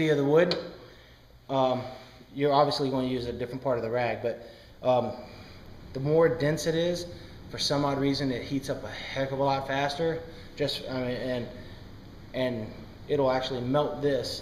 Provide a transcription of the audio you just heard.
of the wood, um, you're obviously going to use a different part of the rag, but um, the more dense it is, for some odd reason, it heats up a heck of a lot faster. Just I mean, and and it'll actually melt this,